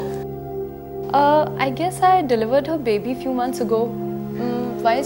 Uh, I guess I delivered her baby few months ago. Why is